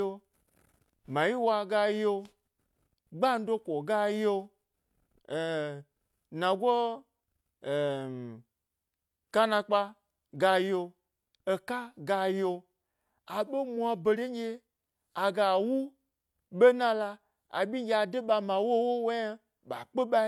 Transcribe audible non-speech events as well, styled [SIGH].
yi'o, mayewa ga yi'o, gbandoko ga yi'o eh nago [HESITATION] kana kpa ga yi'o eka ga yi'o aɓe mwa bare nɗye aga wu, ɓena la, aɓyi nɗye de ɓa ma wowo yna ɓa kpe ɓa